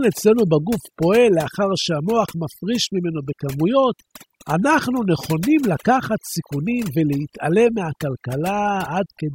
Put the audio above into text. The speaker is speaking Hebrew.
אצלנו בגוף פועל לאחר שהמוח מפריש ממנו בכמויות, אנחנו נכונים לקחת סיכונים ולהתעלם מהכלכלה עד כדי